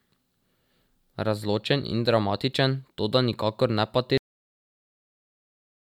Razločen in dramatičen, toda nikakor ne patetičen.